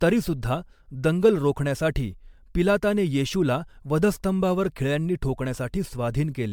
तरीसुद्धा, दंगल रोखण्यासाठी पिलाताने येशूला वधस्तंभावर खिळयांनी ठोकण्यासाठी स्वाधीन केले.